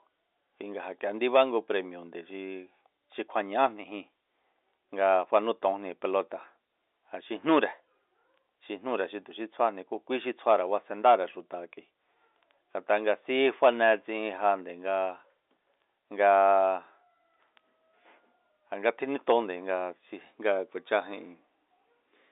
kui nga ja k'ia ndiba ngu premio nde xi kjua ña'ájni jíin nga fanutojni pelota ja xi jnúre xi jnúre xi tuxi tsjuajni ku kui xi tsjuare basendáre xuta k'i ngat'a nga siifane tsi'in ja nde nga- nga ja nga tjinitonde nga- nga kuachá ijin